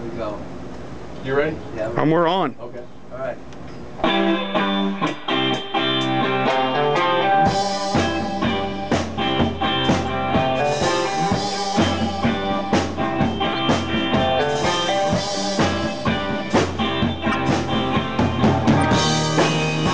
we go. You ready? Yeah. and we're on. Okay. All right.